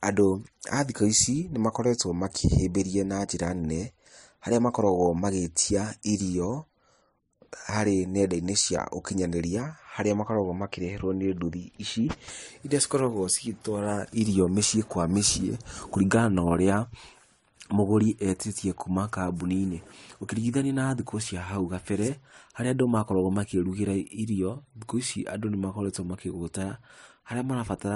Andũ a thikũ ici nĩmakoretwo makĩhĩmbĩria na njĩra nene harĩa makoragwo magĩtia irio harĩ nendainĩ cia ũkinyanĩria, harĩa makoragwo makĩreherwo nĩ ndũthi ici iria igĩkoragwo cigĩtwara irio mĩciĩ kwa mĩciĩ kũringana na ũrĩa mũgũri etĩtie kuma kambuni-inĩ. Ũkĩringithania na thikũ cia hau gabere harĩa andũ makoragwo makĩrugĩra irio. Thikũ ici andũ nĩmakoretwo makĩgũtara harĩa marabatara